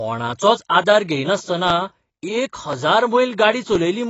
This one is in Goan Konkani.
कोणाचोच आदार घेयनासतना एक हजार मैल गाडी चलयली